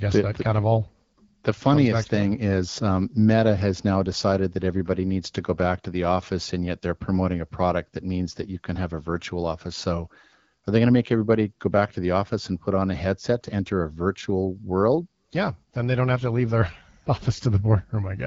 guess the, that kind of all. The funniest thing is um, Meta has now decided that everybody needs to go back to the office, and yet they're promoting a product that means that you can have a virtual office. So are they going to make everybody go back to the office and put on a headset to enter a virtual world? Yeah, then they don't have to leave their office to the boardroom, I